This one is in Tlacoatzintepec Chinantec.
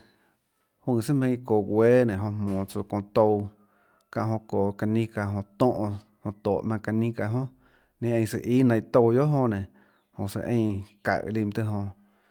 juøè tsùà meinhâ çoå guéâ monå tsouã çounã touã çánhã jonã çoå tsouã canicas tohå maùnã canicas iâ jonà ninâ eínã tsøã iâ nainhå touã guiohà jonã nénå jonã tsøã eínã çaùhã líã mønâ tøhê jonã, ñanã çoå pahâ tsùà meinhâ nionê juáhãs